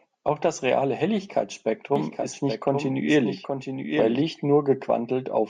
Auch das reale Helligkeitsspektrum ist nicht kontinuierlich, weil Licht nur gequantelt